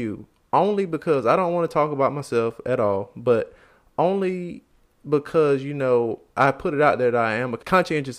you, only because I don't want to talk about myself at all, but only because, you know, I put it out there that I am a conscientious